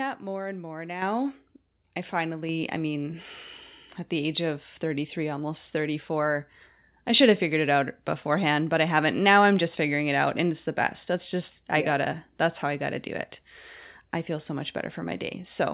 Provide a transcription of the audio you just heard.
that more and more now. I finally, I mean, at the age of 33, almost 34, I should have figured it out beforehand, but I haven't. Now I'm just figuring it out and it's the best. That's just, I yeah. gotta, that's how I gotta do it. I feel so much better for my day. So,